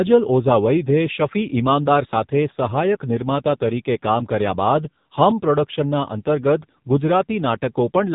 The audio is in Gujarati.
કાજલ ઓઝા વૈધે શફી ઇમાનદાર સાથે સહાયક નિર્માતા તરીકે કામ કર્યા બાદ હમ પ્રોડકશનના અંતર્ગત ગુજરાતી નાટકો પણ